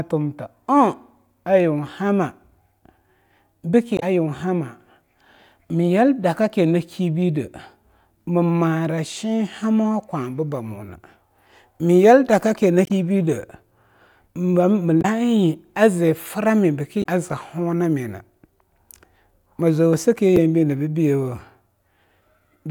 tuwam ta aungi, bki ayunhama myal dakakinakibide mmara shen hamawa a kwababamona, myal dakakinakibide mbam ya'a eing aziframe ki azihonamina, mazweawe saki a yeingbei nabbiyawo